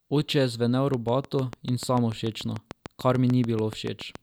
Oče je zvenel robato in samovšečno, kar mi ni bilo všeč.